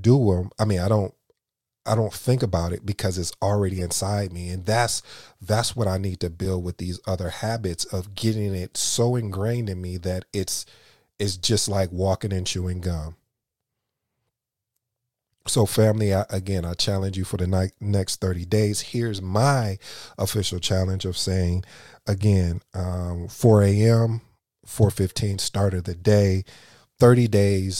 do them. I mean, I don't I don't think about it because it's already inside me. And that's that's what I need to build with these other habits of getting it so ingrained in me that it's it's just like walking and chewing gum. So, family, I, again, I challenge you for the ni- next 30 days. Here's my official challenge of saying, again, um, 4 a.m., 4.15, start of the day, 30 days